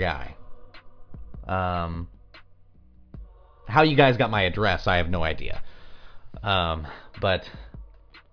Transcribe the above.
guy. Um, how you guys got my address, I have no idea. Um, but